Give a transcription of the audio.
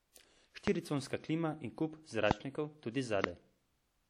Štiriconska klima in kup zračnikov tudi zadaj?